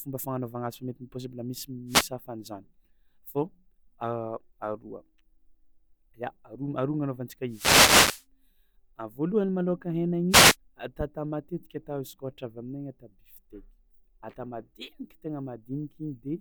fomba fagnanaovana azy fa mety possible misy hafan'izany fô aroa: ia aroa ny anaovantsika izy ô, voalohany malôka hena igny ataotao matetiky atao izy koa avy aminay any atao bifiteky, atao madiniky tegna madiniky igny de